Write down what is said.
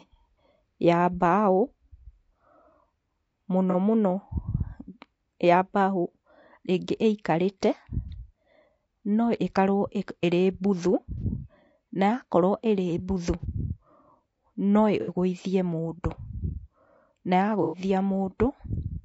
ya mbaũ mũno mũno ya mbaũ rĩngĩ ĩikarĩte no ĩkorwo ĩrĩ mbuthu, na yakorwo ĩrĩ mbuthu, no ĩgũithie mũndũ ,na yagũithia mũndũ,